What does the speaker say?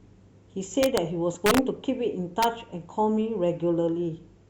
he said that he was going to keep it in touch and call me regularly